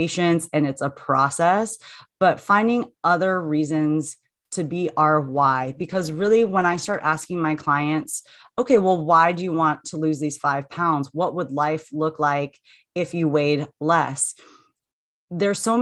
patience and it's a process but finding other reasons to be our why. Because really, when I start asking my clients, okay, well, why do you want to lose these five pounds? What would life look like if you weighed less? There's so